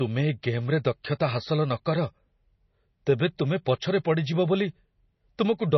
ତୁମେ ଏ ଗେମ୍‌ରେ ଦକ୍ଷତା ହାସଲ ନକର, ତେବେ ତୁମେ ପଛରେ ପଡ଼ିଯିବ ବୋଲି ତୁମକୁ